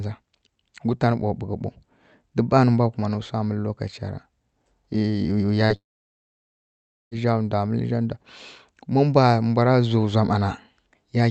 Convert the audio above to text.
gutan ɓaw ɓughǝ ɓaw, dǝba nǝ mbwa kumanǝ swa mǝlǝ lokaci ra ˈyi ˈyi yakera ninja ˈyi ndwa mǝlǝ ninja má mbwa mbwara ndzwu ndzwa mma na, yake